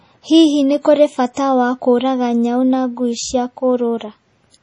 Hihi nĩ kũrĩ bata wa kũũraga nyau na ngui cia kũrũũra?